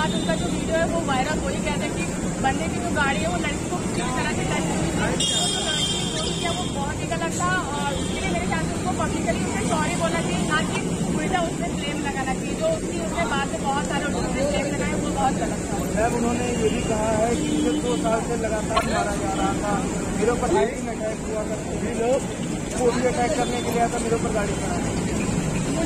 बाद उनका जो वीडियो है वो वायरल हो ही कहते हैं कि बंदे की जो गाड़ी है वो लड़की को था और उसके लिए मेरे ख्याल से उसको पब्लिकली उसने सॉरी बोलना चाहिए ना कि हाँ उल्टा उसने ब्लेम लगाना चाहिए जो उसकी उसने बाद में बहुत सारे उसने ब्लेम लगाए वो बहुत गलत था मैम उन्होंने ये भी कहा है कि मुझे दो साल से लगातार मारा जा रहा था मेरे ऊपर हाइटिंग अटैक हुआ था सभी लोग वो भी अटैक करने के लिए आता मेरे ऊपर गाड़ी चला